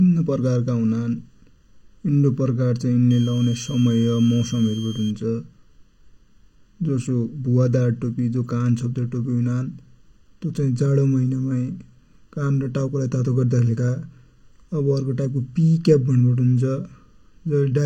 बिभिन्न प्रकारका हुनान। इनरो प्रकारचाइ इन्ले लगौने समय, मौसम हेर्बटी हुन्छ। जसो भुवादार टोपि जो कान छोप्दया टोपि हुनान, तो चाइ जाडो महिनामाइ कान र टाउको तातो गर्दा कि, अब अर्को टाइप को पि क्याप भन्बटि हुन्छ, जो